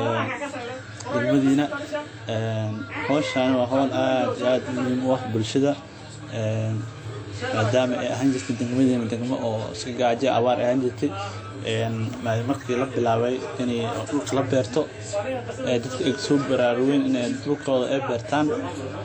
ee hoshan waa hol aad iyo aad muhiim u ah bulshaada madama ee ahan jirte dag madama dagma dacif ah ee marki labilawe dulka laberto dadka ee ao bararugen dulkodha in ee bertan